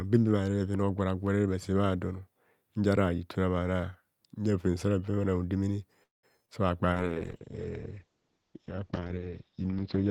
bembem bhare bhareb bheven a’ogwoea gwore bhase bhadon nzia bhara itune habhana nzia rofem sara be harodemene sa bha kpare ee sa bhakpere inu so